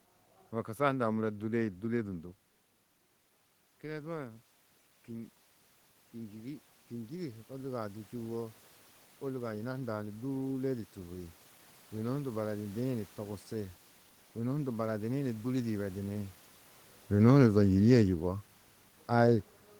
horkusa hundã muro dûledundú. Kinedu-ã kînjigi ôlugoo-ã du čûwo, ôlugo-ã yina hundã ni dûle du tûrri, yunu hundu barayindĩ ni togusi. Yunu hundu baradinĩ ni dûli di yibedini, yunu hunu zonjinîe yugó. Ai